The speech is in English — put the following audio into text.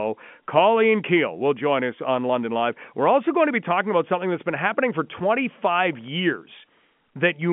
Colleen Keel will join us on London Live. We're also going to be talking about something that's been happening for 25 years that you